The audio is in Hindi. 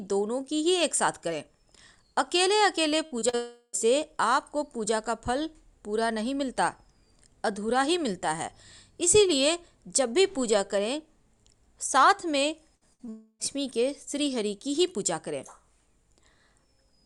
दोनों की ही एक साथ करें अकेले अकेले पूजा से आपको पूजा का फल पूरा नहीं मिलता अधूरा ही मिलता है इसीलिए जब भी पूजा करें साथ में लक्ष्मी के श्री हरि की ही पूजा करें